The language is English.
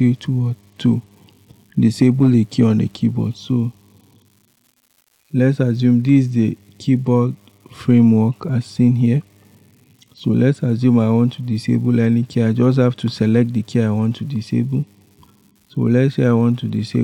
to to disable a key on the keyboard. So let's assume this is the keyboard framework as seen here. So let's assume I want to disable any key. I just have to select the key I want to disable. So let's say I want to disable